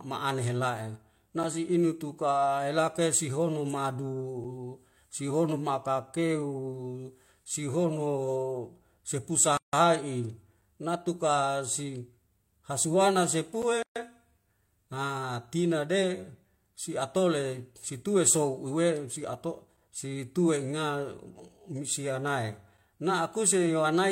ma'ane hela'e nasi inu tu kae lake si hono madu sihono makak keu sihono sepusahai'i natuka si hasuana sepue a tinade si'atole situe sou uwewe si'ato situe nga misianae na'akuse yowanai